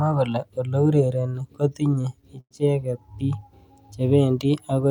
kole ole urereni kotinye icheket bik. chebendi akoi